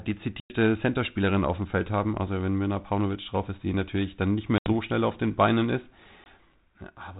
dezidierte Centerspielerin auf dem Feld haben, außer wenn Mirna Paunovic drauf ist, die natürlich dann nicht mehr so schnell auf den Beinen ist. Aber